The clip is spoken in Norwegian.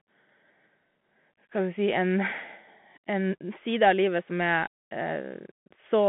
hva skal jeg si, en en side av livet som er så